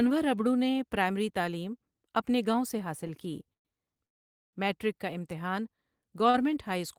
انور ابڑو نے پرائمری تعليم اپنے گاؤں سے حاصل کی میٹرک کا امتحان گورنمنٹ ہائی